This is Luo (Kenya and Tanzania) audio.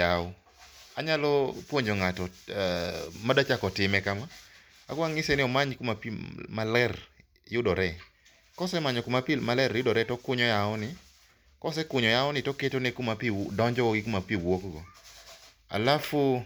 yawo, anyalo puonjo ng'ato madwa chako time kama, akuongo anyise ni omany kuma pi maler yudore. Kosemanyo kuma pi maler yudore to okunyo yawoni, kosekunyo yawoni to oketone kuma pi donjo gi kuma pi wuokgo. Alafu